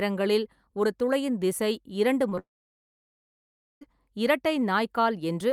நேரங்களில், ஒரு துளையின் திசை இரண்டு முறை 'இரட்டை நாய்கால்' என்று